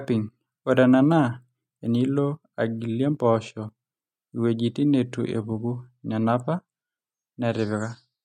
gapping: ore ena naa enilo aigilie mpoosho ewuejitin neitu epuku nena apa nitipika